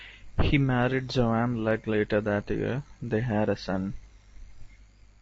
He married Joanne Legg later that year; they had a son.